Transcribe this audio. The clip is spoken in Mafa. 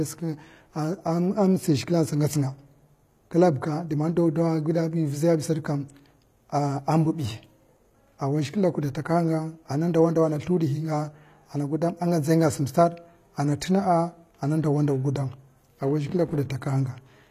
mdi mana mbabisa a mitsi zhikle asa ngatsnga kla buka diman daw dawa viziyabinsata a mbib a wai zhikle dakwa datahanga an ndawa ndawa ana sluwud hinga'a nga nzainga a na ndawa ndawa gudu awai zhikle a goda takahanga